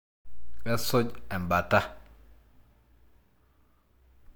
Esuj embataa